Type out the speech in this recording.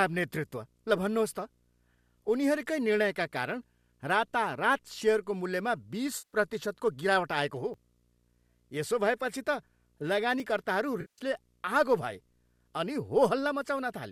नेतृत्व, ल भन्नुहोस् त! उनीहरूकै निर्णयका कारण रातारात सेयरको मूल्यमा बिस प्रतिशतको गिरावट आएको हो। यसो भएपछि त लगानीकर्ताहरू रिसले आगो भए अनि होहल्ला मचाउन थाले।